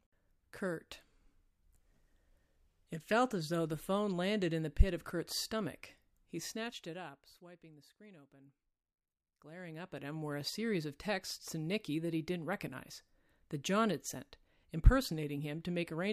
Kurt. It felt as though the phone landed in the pit of Kurt's stomach. He snatched it up, swiping the screen open. Glaring up at him were a series of texts to Nicky that he didn't recognize, that John had sent, impersonating him to make